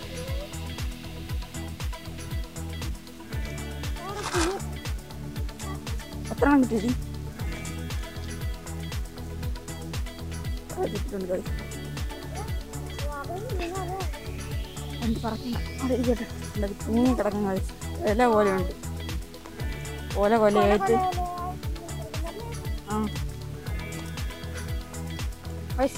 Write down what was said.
എത്ര കിട്ടി കിട്ടിയിട്ടുണ്ട് അവിടെ തൂങ്ങി കിടക്കുന്ന കളി ഇല ഉണ്ട് ഓല ആയിട്ട് ആ പക്ഷേ